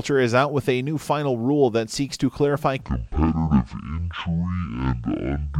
is out with a new final rule that seeks to clarify competitive injury and undue